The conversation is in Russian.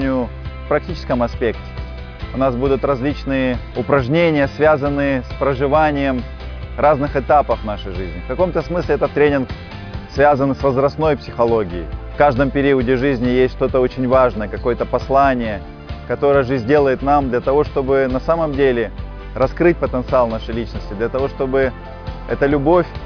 жизнью в практическом аспекте. У нас будут различные упражнения, связанные с проживанием разных этапов нашей жизни. В каком-то смысле этот тренинг связан с возрастной психологией. В каждом периоде жизни есть что-то очень важное, какое-то послание, которое жизнь делает нам для того, чтобы на самом деле раскрыть потенциал нашей личности, для того, чтобы эта любовь,